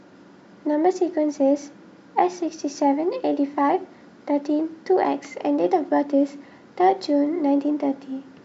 Number Sequence is S sixty seven eighty five thirteen two X and date of birth is third June nineteen thirty